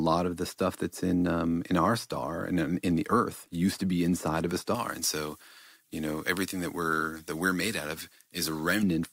lot of the stuff that's in um, in our star and in, the Earth used to be inside of a star, and so you know everything that we're that we're made out of is a remnant